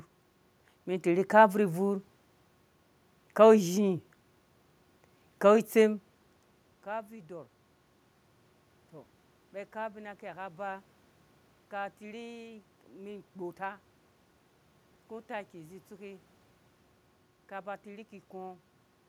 mɛn tirhi kau abvurbvur kau izhĩ kau itsem kau abvurdɔrh tɔ ba kau abina kila kaba ka tirhi mɛn kpɔta ikũ utaki zĩ tsuke kaba tirhi kikɔ